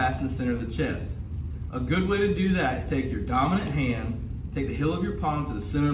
fast in the center of the chest. A good way to do that is take your dominant hand Take the heel of your palm to the center of